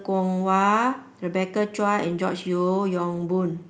Kwong Wah Rebecca Chua and George Yeo Yong Boon